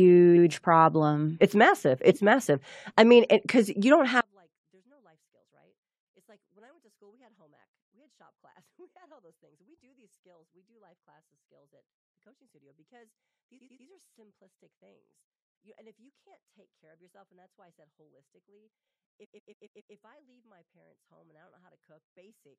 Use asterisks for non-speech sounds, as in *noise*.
huge problem. It's massive. It's massive. I mean, because you don't have like there's no life skills, right? It's like when I went to school, we had home ec, we had shop class, *laughs* we had all those things. We do these skills, we do life classes skills at the coaching studio because these are simplistic things. You, and if you can't take care of yourself, and that's why I said holistically, if I leave my parents' home and I don't know how to cook, basic